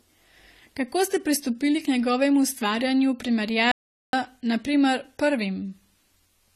Kako ste pristopili k njegovemu ustvarjanju v primerjavi z, na primer, prvim?